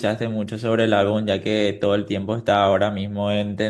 escuchaste mucho sobre el álbum, ya que todo el tiempo está ahora mismo en